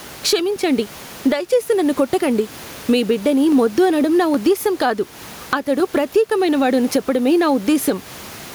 క్షమించండి, దయచేసి నన్ను కొట్టకండి. మీ బిడ్డని మొద్దు అనడం నా ఉద్దేశ్యం కాదు. అతడు ప్రత్యేకమైనవాడు అని చెప్పడమే నా ఉద్దేశ్యం.